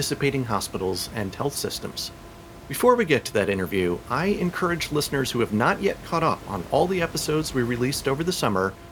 participating hospitals and health systems. Before we get to that interview, I encourage listeners who have not yet caught up on all the episodes we released over the summer